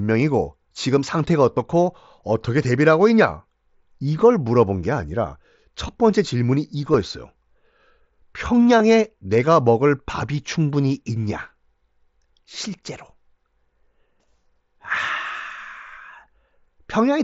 명이고 지금 상태가 어떻고 어떻게 대비를 하고 있냐? 이걸 물어본 게 아니라 첫 번째 질문이 이거였어요. 평양에 내가 먹을 밥이 충분히 있냐? 실제로. 평양에